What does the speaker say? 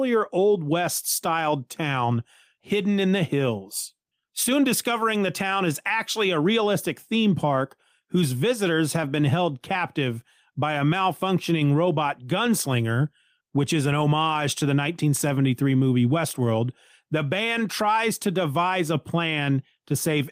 Old West styled town hidden in the hills. Soon discovering the town is actually a realistic theme park whose visitors have been held captive by a malfunctioning robot gunslinger, which is an homage to the 1973 movie Westworld, the band tries to devise a plan to save